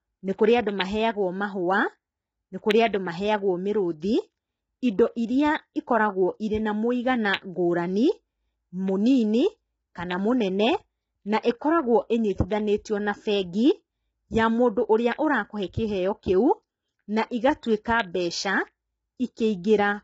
nĩ kũrĩ andũ maheyagwo mahũa, nĩkũrĩ andũ maheyagwo mĩrũthi indo iria ikoragwo na mũigana ngũrani, mũnini kana mũnene na ĩkoragwo ĩnyitithanĩtio na bengi ya mũndũ ũrĩa ũrakũhe kĩheo kĩu na igatuĩka mbeca ikĩingĩra